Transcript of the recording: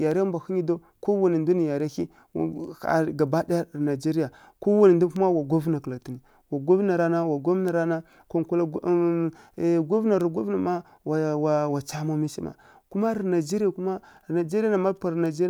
hyi, ƙha gaba ɗaya rǝ nigeria, kowanai ndu kuma wa governor kǝla ghǝtǝnǝ, wa rana. Governor wa governor rana, nkonkwala mma, wa chairmomi shi mma, kuma rǝ nigeria kuma, rǝ nigeria na má